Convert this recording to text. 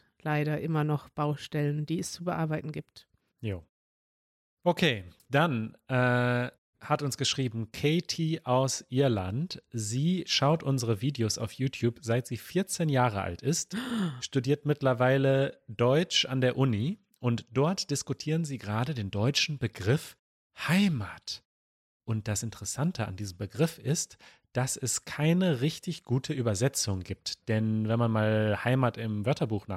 leider immer noch Baustellen, die es zu bearbeiten gibt. Jo. Okay, dann äh, hat uns geschrieben Katie aus Irland. Sie schaut unsere Videos auf YouTube, seit sie 14 Jahre alt ist, studiert mittlerweile Deutsch an der Uni und dort diskutieren sie gerade den deutschen Begriff Heimat. Und das Interessante an diesem Begriff ist, dass es keine richtig gute Übersetzung gibt. Denn wenn man mal Heimat im Wörterbuch